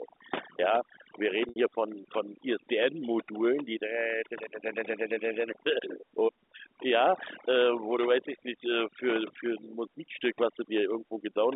ja, wir reden hier von, von ISDN-Modulen, die und, ja, äh, wo du weiß ich nicht, äh, für, für ein Musikstück, was du dir irgendwo gedownloadet